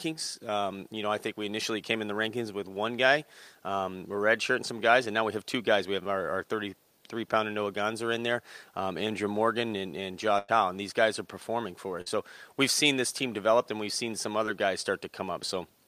rankings. Um, you know, I think we initially came in the rankings with one guy. Um, we're redshirting some guys, and now we have two guys. We have our, our 30 three pounder Noah Gonser in there, um, Andrew Morgan and, and Josh Howe, and these guys are performing for us. So we've seen this team develop, and we've seen some other guys start to come up. So